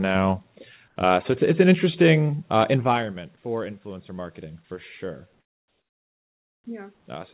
now. Uh, so it's, it's an interesting uh, environment for influencer marketing for sure. Yeah. Uh, so